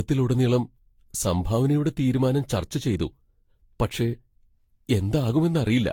യോഗത്തിലുടനീളം സംഭാവനയുടെ തീരുമാനം ചർച്ച ചെയ്തു, പക്ഷെ എന്താകുമെന്നറിയില്ല.